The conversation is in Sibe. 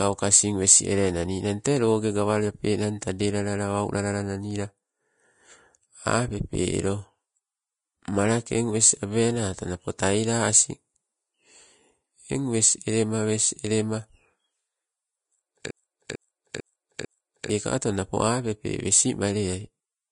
asing wes elena, ninang te loge gawalapenang tadelalala waulalala nanila, apepe elo malaken wes abenato napo tailai asing, eng wes elema, wes elema ka oto napo apepe wesimaleai